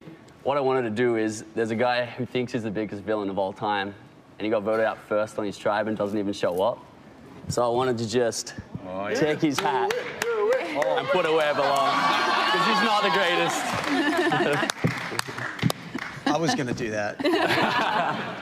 what I wanted to do is there's a guy who thinks he's the biggest villain of all time, and he got voted out first on his tribe and doesn't even show up. So I wanted to just oh, yeah. take his hat and put it where it belongs. Because he's not the greatest. I was going to do that.